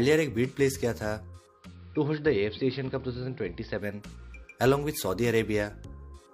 earlier एक bid place किया था to host the F C Asian cup two thousand twenty seven along with Saudi Arabia